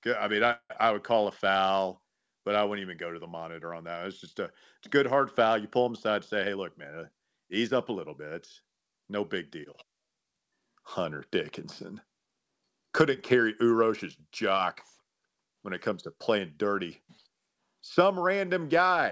I mean, I, I would call a foul, but I wouldn't even go to the monitor on that. It's just a, it's a good hard foul. You pull them aside, say, "Hey, look, man, uh, ease up a little bit. No big deal." Hunter Dickinson couldn't carry Uros's jock when it comes to playing dirty. Some random guy